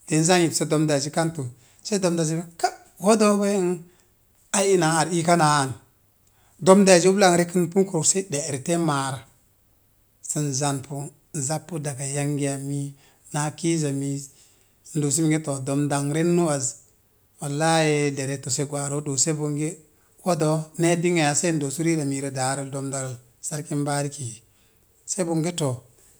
de n zaa n ypsə domdaizzi. Se domda bonge ká woodo bonge ai ina n ar iikan una an, domdaizzi sei ublaa npu rekumpuro sei de'rətə máár. Sə n zanpun n zappu daga yangiya mii náá kiiza miiz, n doosi minge too domda n renna az wallahi dere tosa gwa'ro sə dese bonge woodo nee dinŋa ya? Se in dosu rira miirə daarəl sarkin bariki. Se bonge to